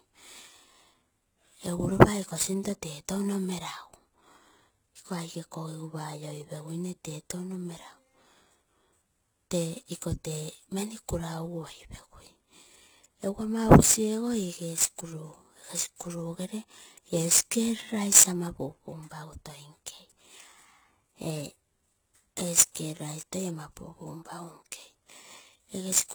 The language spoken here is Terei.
Egu ropa iko sinto tee touno meragu iko aike kogigupa oioipeguine tee touno meraguu iko tee mani kuraugu oi pegui egu ama ugusi ogo sikuru gere ee skel rice ama pupum pagu toi nkei. Eee skel rice toi ania pupum paguu toi ama nkem skul